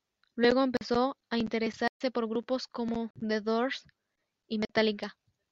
Luego empezó a interesarse por grupos como The Doors y Metallica.